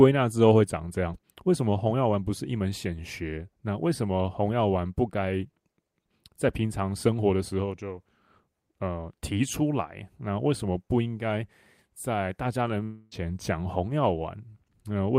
归纳之后会长这样：为什么红药丸不是一门显学？那为什么红药丸不该在平常生活的时候就呃提出来？那为什么不应该在大家的前讲红药丸？那为